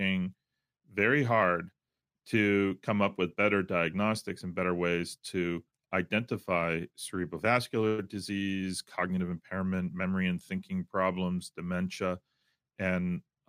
working very hard to come up with better diagnostics and better ways to identify cerebrovascular disease, cognitive impairment, memory and thinking problems, dementia, and